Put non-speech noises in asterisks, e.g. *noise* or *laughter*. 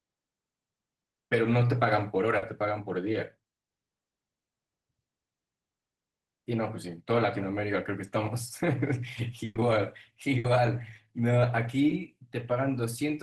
Pero no te pagan por hora, te pagan por día. Y no, pues sí, en toda Latinoamérica creo que estamos *laughs* igual, igual. No, aquí te pagan